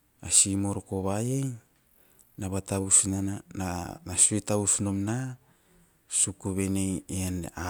a tabae to kahi tavus on na tei nana tea kuriman. O si moroko va iei na vatavus nana, na sue tavus nom na suku venei a